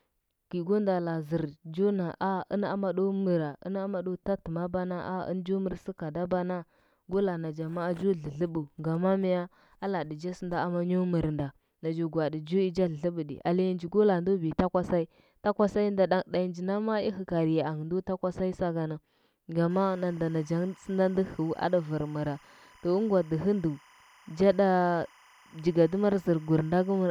ngɚ gɚ nda taa zɚr jo na a- ɚn amaɗo mɚra, ɚn amaɗo tatɚm bana ɚn cho mɚr sɚnda kada bana, go laa nachangh maa jo dlɚdlɚbɚnyi. Gama mya alaticha sɚnda amanyo mɚr nda najo gwaaɗi jo ja dlɚdlɚbɗi alenya nji go laa ndo gi ta kwasai ta kwasain da ɗangh nji nda ma i hɚ ka a lenyi jangɚ ndo ta kwasai sakana ngama nanda nachangɚ sɚnda ndɚ hɚu mɚbir mɚraɚngwa dɚhɚ ndu jaɗa jigadɚmar zɚrgur nda gɚ mɚr